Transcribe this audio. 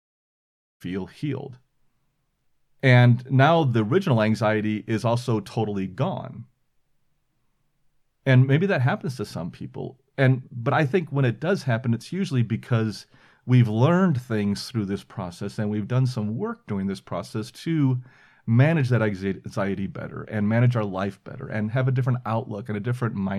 feeling better and you feel healed. And now the original anxiety is also totally gone. And maybe that happens to some people. And but I think when it does happen, it's usually because we've learned things through this process and we've done some work during this process to manage that anxiety better and manage our life better and have a different outlook and a different